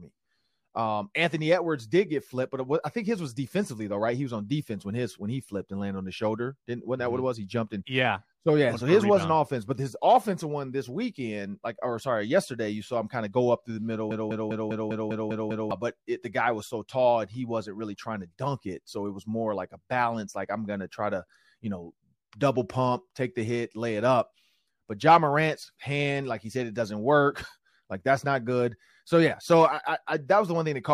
me. Um, Anthony Edwards did get flipped, but was, I think his was defensively though, right? He was on defense when his when he flipped and landed on the shoulder. Didn't wasn't that what mm-hmm. it was? He jumped and yeah, so yeah, so his was an offense, but his offensive one this weekend, like or sorry, yesterday you saw him kind of go up through the middle but it, the guy was so tall and he wasn't really trying to dunk it, so it was more like a balance. Like I'm gonna try to, you know, double pump, take the hit, lay it up. But Ja Morant's hand, like he said, it doesn't work. like that's not good. So yeah, so I, I, I that was the one thing that caught